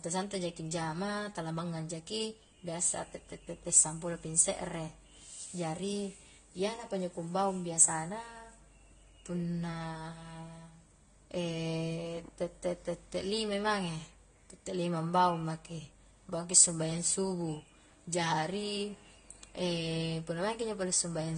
santai-santai jaki anjama tala mangngang jaki biasa tette-tettte sampulo pi se're, jari iyana pa injo kumbaung biasana, punna tette-tette lima i mange, tette lima baung maki, baung sumbajang subuh, jari punna maingki injo pole sumbajang